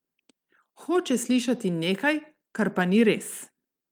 Hoče slišati nekaj, kar pa ni res.